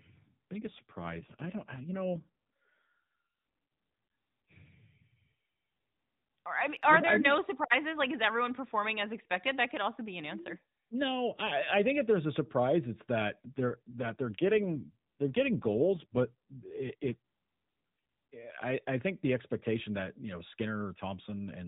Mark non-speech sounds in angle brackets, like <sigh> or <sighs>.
<sighs> biggest surprise. I don't. You know. Or I mean, are there I, no surprises? Like, is everyone performing as expected? That could also be an answer. No, I, I think if there's a surprise, it's that they're that they're getting they're getting goals, but it, it I, I, think the expectation that you know Skinner, Thompson, and